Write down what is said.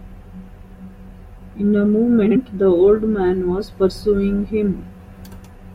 In a moment the old man was pursuing him.